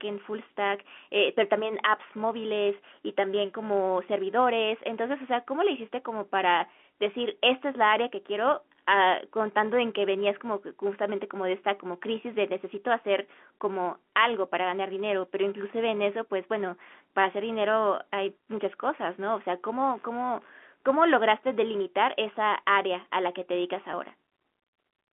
full stack, eh, pero también apps móviles y también como servidores. Entonces, o sea, ¿cómo le hiciste como para decir, esta es la área que quiero? ah, contando en que venías como que justamente como de esta como crisis de necesito hacer como algo para ganar dinero, pero inclusive en eso, pues bueno, para hacer dinero hay muchas cosas, ¿no? O sea, ¿cómo, cómo, cómo lograste delimitar esa área a la que te dedicas ahora?